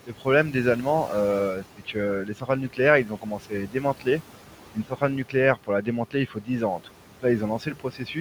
le problème des Allemands, euh, c'est que les centrales nucléaires, ils ont commencé à les démanteler. Une centrale nucléaire, pour la démanteler, il faut 10 ans en tout. Donc là, ils ont lancé le processus,